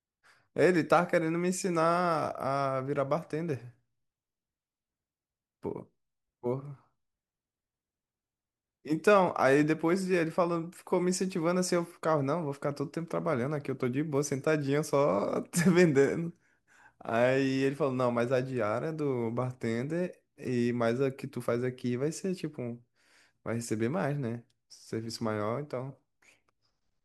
Ele tá querendo me ensinar a virar bartender. Pô, porra. Então, aí depois de ele falando, ficou me incentivando assim, eu ficava, não, vou ficar todo tempo trabalhando aqui, eu tô de boa, sentadinho, só vendendo. Aí ele falou, não, mas a diária do bartender e mais a que tu faz aqui vai ser tipo, um- vai receber mais, né? Serviço maior, então.